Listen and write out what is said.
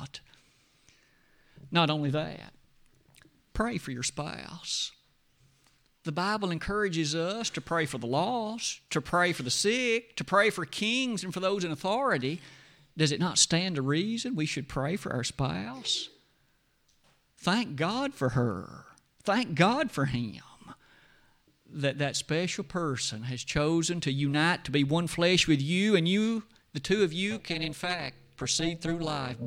Not only that, pray for your spouse. The Bible encourages us to pray for the lost, to pray for the sick, to pray for kings and for those in authority. Does it not stand to reason we should pray for our spouse? Thank God for her. Thank God for him that that special person has chosen to unite to be one flesh with you and you the two of you can in fact proceed through life